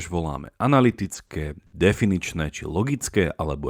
voláme analytické, definičné či logické alebo